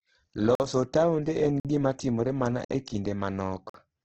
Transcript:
Loso taonde en gima timore mana e kinde manok.